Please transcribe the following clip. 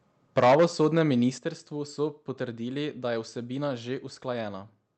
Na pravosodnem ministrstvu so potrdili, da je vsebina že usklajena.